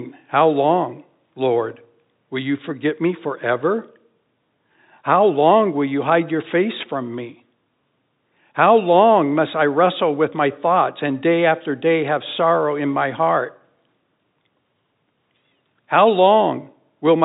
How long, Lord, will you forget me forever? How long will you hide your face from me? How long must I wrestle with my thoughts and day after day have sorrow in my heart? How long will my